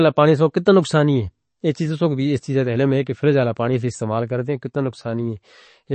جہاں پانی، سو کتھے نقصان ہی ہے۔ اس چیز دا سوک بھی، اس چیز دا تھائیم ہے کہ فریج ہے جہاں پانی استعمال کرتے ہیں، کتھے نقصان ہی ہے۔